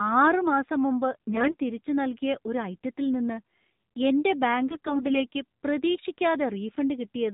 ആറ് മാസം മുമ്പ് ഞാൻ തിരിച്ചു നൽകിയ ഒരു ഐറ്റത്തിൽ നിന്ന് എന്‍റെ ബാങ്ക് അക്കൗണ്ടിലേക്ക് പ്രതീക്ഷിക്കാതെ റീഫണ്ട് കിട്ടിയത്